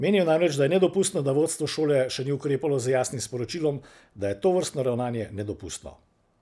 Menijo namreč, da je nedopustno, da vodstvo šole še ni ukrepalo z jasnim sporočilom, da je tovrstno ravnanje nedopustno.